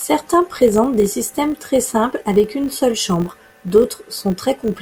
Certains présentent des systèmes très simples avec une seule chambre, d’autres sont très